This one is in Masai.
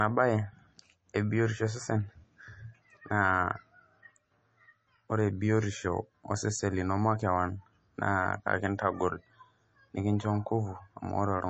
enabae ebiotisho osesen, naa ore biotisho osesen lino makeon, naa ekintagol nikincho ngufu, amu ore